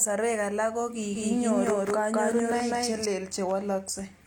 kasarwek alak ko kinyoru kanyoruniok che lel che walaksei